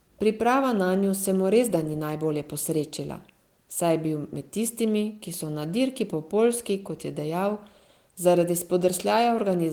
Priprava nanjo se mu resda ni najbolje posrečila, saj je bil med tistimi, ki so na dirki po Poljski, kot je dejal, zaradi spodrsljaja